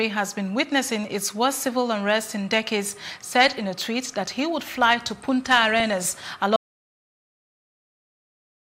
has been witnessing its worst civil unrest in decades, said in a tweet that he would fly to Punta Arenas along